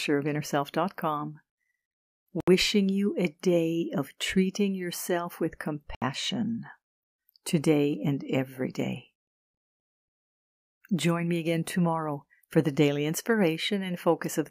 of InnerSelf.com, wishing you a day of treating yourself with compassion today and every day. Join me again tomorrow for the daily inspiration and focus of